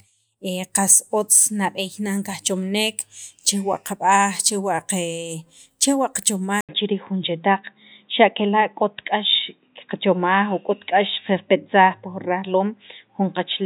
qas otz nab'eey nan kajchomnek chewa' qe qab'aj chewa' qa chomaj chi riij jun chetaq xa' kela' k'ot k'ax qachomaj o k'ot k'ax qapersaj pi rajloom jun qachalaal